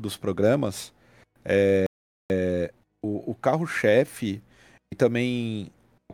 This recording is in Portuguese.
dos programas, é, o, o carro-chefe e também a